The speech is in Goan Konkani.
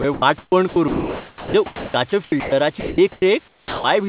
वांटपण करून म्हज्या उदकाच्या फिल्टराची देखरेख सवायभितर